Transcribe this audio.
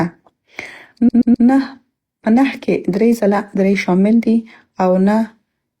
نهه. په نهه کې کې دری ځله دری شامل دي او نهه